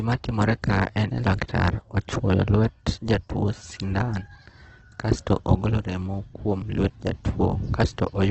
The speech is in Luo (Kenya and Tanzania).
Gimatimore kae en ni laktar ochuoyo lwet jatuo sindan, kasto ogolo remo kuom lwet jatuo kasto